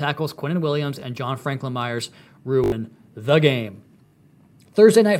tackles Quinnen Williams and John Franklin Myers ruin the game. Thursday night